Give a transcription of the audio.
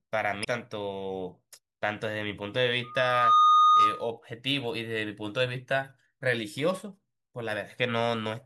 para mí tanto, tanto desde mi punto de vista eh, objetivo y desde mi punto de vista religioso, pues la verdad es que no, no está